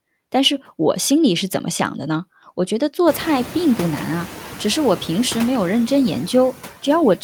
但是我心里是怎么想的呢？我觉得做菜并不难啊。只是我平时没有认真研究。只要我